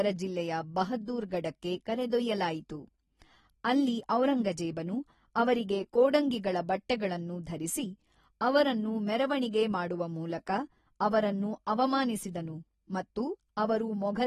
ಜಿಲ್ಲೆಯ ಬಹದ್ದೂರ್‌ ಗಡಕ್ಕೆ ಕರೆದೊಯ್ಯಲಾಯಿತು; ಅಲ್ಲಿ ಔರಂಗಜೇಬನು ಅವರಿಗೆ ಕೋಡಂಗಿಗಳ ಬಟ್ಟೆಗಳನ್ನು ಧರಿಸಿ ಅವರನ್ನು ಮೆರವಣಿಗೆ ಮಾಡುವ ಮೂಲಕ ಅವರನ್ನು ಅವಮಾನಿಸಿದನು ಮತ್ತು ಅವರು ಮೊಘಲ್